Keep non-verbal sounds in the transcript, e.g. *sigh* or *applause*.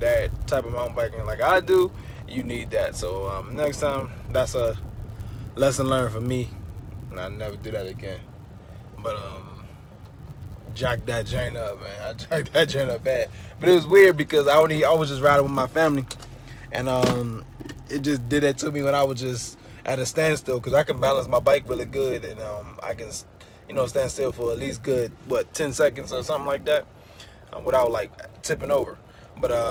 that type of mountain biking like I do, you need that. So um, next time, that's a lesson learned for me. And I never do that again. But um, jacked that chain up, man. I *laughs* jacked that chain up bad. But it was weird because I only I was just riding with my family, and um, it just did that to me when I was just at a standstill because I can balance my bike really good, and um, I can, you know, stand still for at least good what ten seconds or something like that, uh, without like tipping over. But